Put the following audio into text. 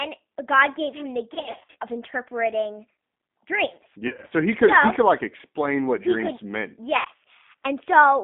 God gave him the gift of interpreting dreams. Yeah, so he could so, he could like explain what dreams could, meant. Yes. And so